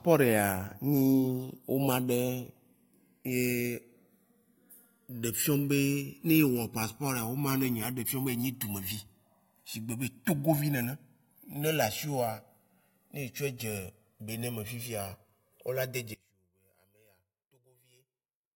paspora enyi woma ɖe ye ɖefiõ be, ne ewɔ paspɔra, woma yine enyia, E ɖe fiɔ̃ be enyi dzumevi, shigbe be togovi nene. Ne ele ashiwoa, ne etsɔɛ dze Benin me fifia, o la de dzesi